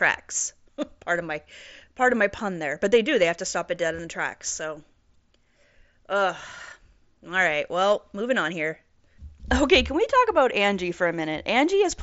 tracks. part of my part of my pun there. But they do. They have to stop it dead in the tracks. So Ugh. All right. Well, moving on here. Okay, can we talk about Angie for a minute? Angie is